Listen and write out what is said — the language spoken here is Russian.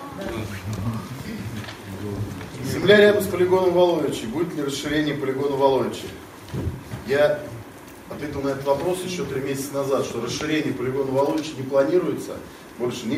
Земля рядом с полигоном Воловича. Будет ли расширение полигона Воловича? Я ответил на этот вопрос еще три месяца назад, что расширение полигона Воловича не планируется. Больше